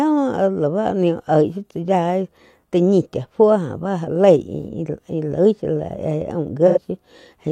jo áh la bá ni úh oig shiu tsáh yaí ti ñi chá fuo jóh jó bá já leí íh-íh loi shía láh aum gie shiu